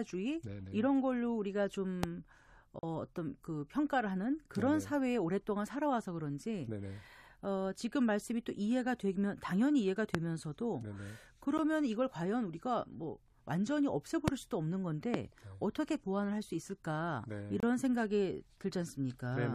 성과주의 네네. 이런 걸로 우리가 좀 어, 어떤 그 평가를 하는 그런 네네. 사회에 오랫동안 살아와서 그런지 네네. 어, 지금 말씀이 또 이해가 되면 당연히 이해가 되면서도 그러면 이걸 과연 우리가 뭐 완전히 없애버릴 수도 없는 건데 네. 어떻게 보완을 할 수 있을까 네. 이런 생각이 들지 않습니까?